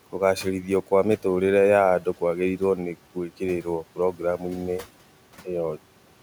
Kũgacĩrithio kwa mĩtũrĩre ya andũ kwagĩrĩirwo nĩ gwĩkĩrĩrwo programu-inĩ ĩno